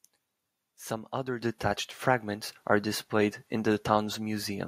Some other detached fragments are displayed in the town's museum.